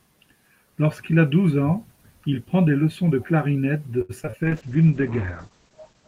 Lorsqu'il a douze ans, il prend des leçons de clarinette de Saffet Gündeğer.